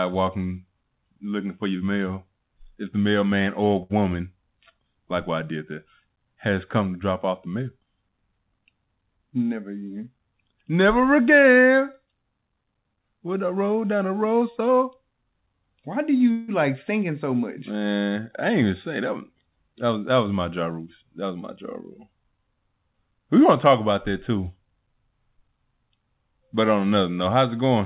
walking, looking for your mail. If the mailman or woman, like what I did there has come to drop off the mail. Never again. Never again. With a roll down a road so? Why do you like singing so much? Man, I ain't even say that. Was, that was that was my jaw rules. That was my jaw rule. We're gonna talk about that too. But on another note, how's it going?